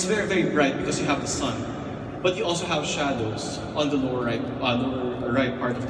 very, very bright because you have the sun, but you also have shadows on the lower right, uh, lower right part of the